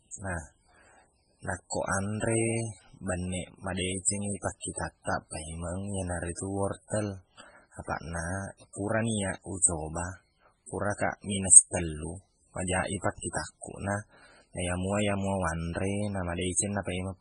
Nah nakko anre banneq madeceng i pakkitattaq paimeng iyana ritu wortel apaqna purani iyaq ucoba purakaq minus tellu majaq i pakkitakkuna naiyamua iyamua uwanre namadeceng na paimeng